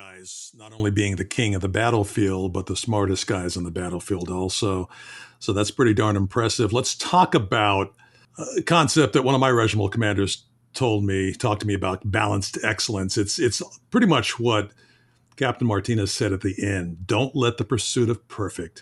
guys, not only being the king of the battlefield, but the smartest guys on the battlefield also. So that's pretty darn impressive. Let's talk about a concept that one of my regimental commanders told me, talked to me about balanced excellence. It's it's pretty much what Captain Martinez said at the end. Don't let the pursuit of perfect